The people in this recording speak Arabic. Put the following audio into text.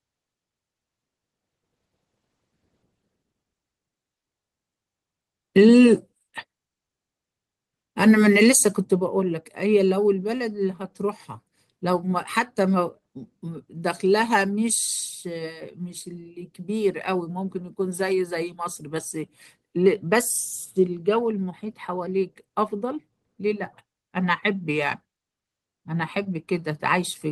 آه. انا ما انا لسه كنت بقول لك هي لو البلد اللي هتروحها لو ما حتى ما دخلها مش مش الكبير قوي ممكن يكون زي زي مصر بس ل- بس الجو المحيط حواليك افضل ليه لا انا احب يعني أنا أحب كده أتعايش في